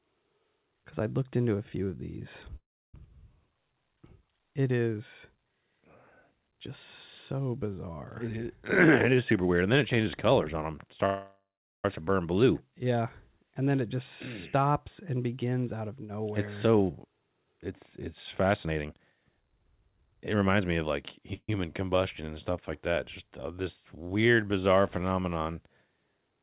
Because I looked into a few of these. It is just so bizarre. It is, it is super weird. And then it changes colors on them, starts to burn blue. Yeah. And then it just mm. stops and begins out of nowhere. It's so, it's, it's fascinating it reminds me of like human combustion and stuff like that. Just uh, this weird, bizarre phenomenon